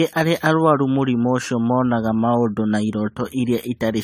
arĩa arũaru mũrimũ ũcio monaga maũndũ na iroto iria ti